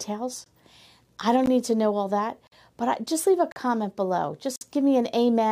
details. I don't need to know all that, but I, just leave a comment below. Just give me an amen